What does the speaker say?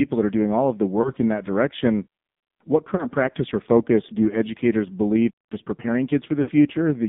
people that are doing all of the work in that direction what current practice or focus do educators believe is preparing kids for the future that